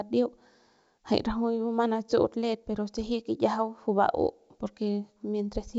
badiut jay rajui bumang natsu'ut l'et per si jiuk kiyiajau juy ba'u porque mientas